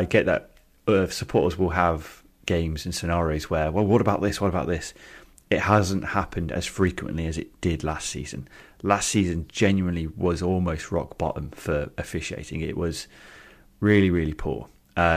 get that supporters will have games and scenarios where well what about this what about this it hasn't happened as frequently as it did last season last season genuinely was almost rock bottom for officiating it was really really poor